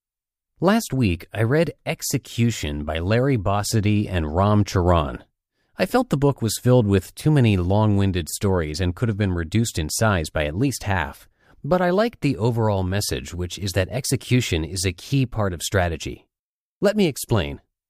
Last week, I read Execution by Larry Bossidy and Ram Charan. I felt the book was filled with too many long winded stories and could have been reduced in size by at least half, but I liked the overall message, which is that execution is a key part of strategy. Let me explain.